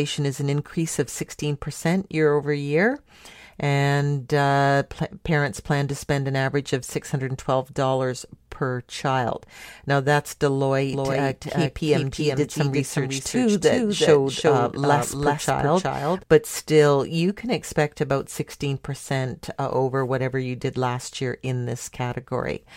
is an increase of 16% year over year and uh, pl- parents plan to spend an average of $612 per child. Now, that's Deloitte. Uh, KPMG did some research too that showed uh, less per child, but still, you can expect about 16% uh, over whatever you did last year in this category.